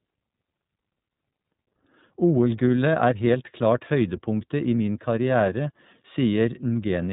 OL-gullet er helt klart høydepunktet i min karriere, sier Ngeny.